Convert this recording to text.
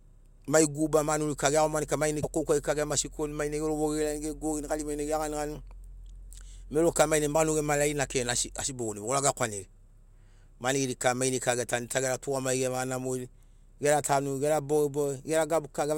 mai guba manuri kika geiagomani kika mainai koukai kika gema sikoni mainai gelovo gegelagini gegogini gari mainai geganiganini. Mero kika manu gema laini akirarini asi asi bogono veiri goraga kwaneri mani geri kika mai nai kika getanuni gita gera tugamagi gevega namorini gera tanu gera bogeboge gera gabu kika